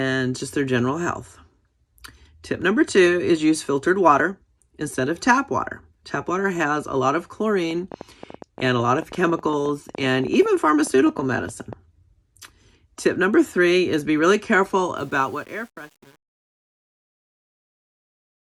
and just their general health. Tip number two is use filtered water instead of tap water. Tap water has a lot of chlorine and a lot of chemicals and even pharmaceutical medicine. Tip number three is be really careful about what air fresheners and scents you use in your house.